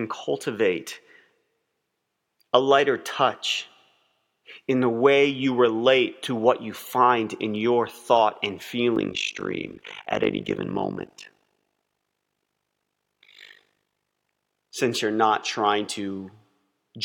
cultivate a lighter touch in the way you relate to what you find in your thought and feeling stream at any given moment. Since you're not trying to